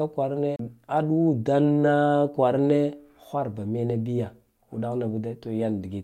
kwarane aɗu wudanna kwarane hwar ba mena biya udah nivude to yan digite